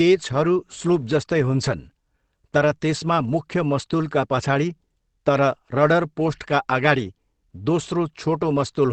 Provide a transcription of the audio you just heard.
केचहरू स्लुपजस्तै हुन्छन्, तर त्यसमा मुख्य मस्तुलका पछाडि तर रडर पोस्टका अगाडि दोस्रो छोटो मस्तुल